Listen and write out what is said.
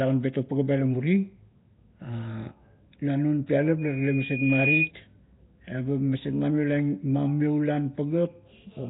non pialap la tale maset marit, eba maset mamiolang, mameuluan pagap ga